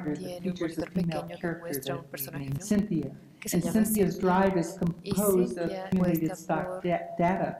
that features a female character, named Cynthia, que se llama Drive is composed of accumulated stock data